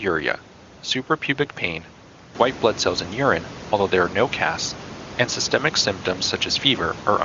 polyuria, suprapubic pain, white blood cells in urine, although there are no casts, and systemic symptoms such as fever are